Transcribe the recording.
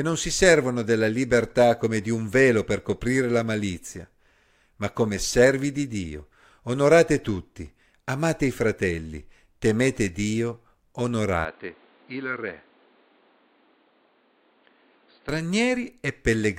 non si servono della libertà come di un velo per coprire la malizia, ma come servi di Dio. Onorate tutti, amate i fratelli, temete Dio, onorate il Re. Stranieri e pellegrini.